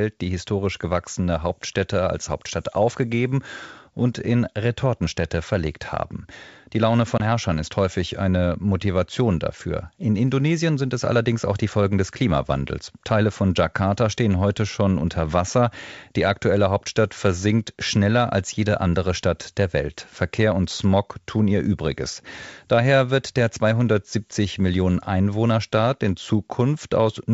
Welt, die historisch gewachsene Hauptstädte als Hauptstadt aufgegeben und in Retortenstädte verlegt haben. Die Laune von Herrschern ist häufig eine Motivation dafür. In Indonesien sind es allerdings auch die Folgen des Klimawandels. Teile von Jakarta stehen heute schon unter Wasser. Die aktuelle Hauptstadt versinkt schneller als jede andere Stadt der Welt. Verkehr und Smog tun ihr Übriges. Daher wird der 270 Millionen Einwohnerstaat in Zukunft aus